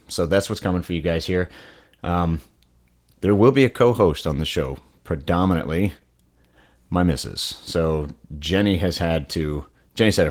So that's what's coming for you guys here. Um, there will be a co-host on the show, predominantly my missus. So Jenny has had to Jenny's had a